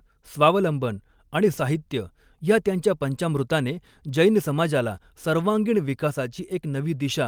स्वावलंबन आणि साहित्य या त्यांच्या पंचामृताने जैन समाजाला सर्वांगीण विकासाची एक नवी दिशा